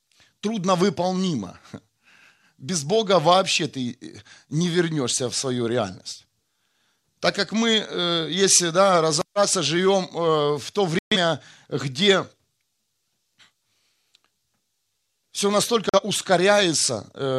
трудновыполнимо. Без Бога вообще ты не вернешься в свою реальность. Так как мы, э, если да, разобраться, живем э, в то время, где все настолько ускоряется